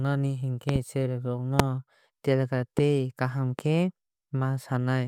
hinkhe cherrai rok no telkar tei kaham khe ma Sanai.